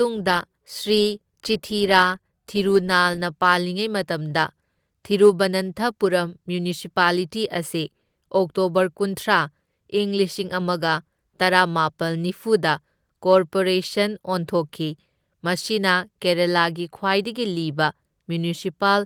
ꯃꯇꯨꯡꯗ, ꯁ꯭ꯔꯤ ꯆꯤꯊꯤꯔꯥ ꯊꯤꯔꯨꯅꯥꯜꯅ ꯄꯥꯜꯂꯤꯉꯩ ꯃꯇꯝꯗ, ꯊꯤꯔꯨꯕꯅꯟꯊꯄꯨꯔꯝ ꯃ꯭ꯌꯨꯅꯤꯁꯤꯄꯥꯂꯤꯇꯤ ꯑꯁꯤ ꯑꯣꯛꯇꯣꯕꯔ ꯀꯨꯟꯊ꯭ꯔꯥ, ꯢꯪ ꯂꯤꯁꯤꯡ ꯑꯃꯒ ꯇꯔꯥꯃꯥꯄꯜ ꯅꯤꯐꯨꯗ ꯀꯣꯔꯄꯣꯔꯦꯁꯟ ꯑꯣꯟꯊꯣꯛꯈꯤ, ꯃꯁꯤꯅ ꯀꯦꯔꯥꯂꯥꯒꯤ ꯈ꯭ꯋꯥꯏꯗꯒꯤ ꯂꯤꯕ ꯃ꯭ꯌꯨꯅꯤꯁꯤꯄꯥꯜ